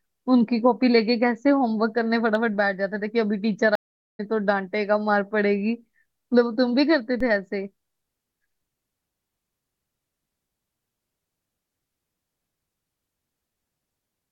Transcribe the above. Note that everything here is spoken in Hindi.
उनकी कॉपी लेके कैसे होमवर्क करने फटाफट बैठ जाते थे कि अभी टीचर नहीं तो डांटेगा मार पड़ेगी मतलब तुम भी करते थे ऐसे